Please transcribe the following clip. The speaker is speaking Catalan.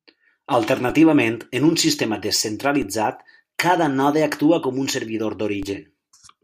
Alternativament, en un sistema descentralitzat, cada node actua com un servidor d'origen.